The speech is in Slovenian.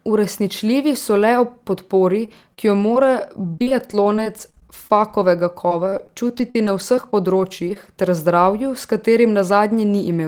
uresničljivi so le ob podpori, ki jo mora biatlonec Fakovega kova čutiti na vseh področjih, ter zdravju, s katerim nazadnje ni imel